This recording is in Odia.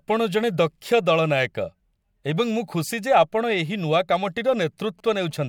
ଆପଣ ଜଣେ ଦକ୍ଷ ଦଳନାୟକ, ଏବଂ ମୁଁ ଖୁସି ଯେ ଆପଣ ଏହି ନୂଆ କାମଟିର ନେତୃତ୍ୱ ନେଉଛନ୍ତି।